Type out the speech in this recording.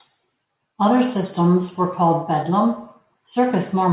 Other systems were called Bedlam, Circus